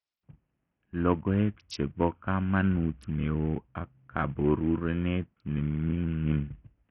Logoek che bo kamanut ne oo ak kaboorunet ne ming'in